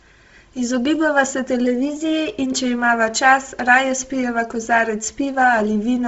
Izogibava se televiziji, in če imava čas, raje spijeva kozarec piva ali vina